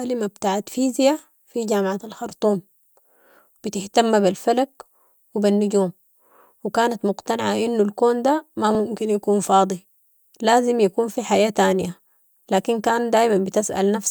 بتاعت فيزياء في جامعة الخرطوم. بتهتم بالفلك وبالنجوم وكانت مقتنعة إنو الكون ده ما ممكن يكون فاضي. لازم يكون في حياة تانية. لكن كان دايما بتسأل نفسها